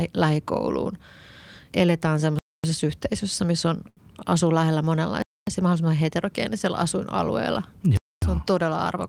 lähikouluun. Eletään semmoisessa yhteisössä, missä on asuu lähellä monenlaisia, mahdollisimman heterogeenisella asuinalueella. Joo. Se on todella